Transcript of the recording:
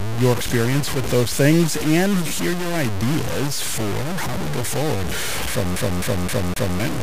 your experience with those things and hear your ideas for how we go forward from moment when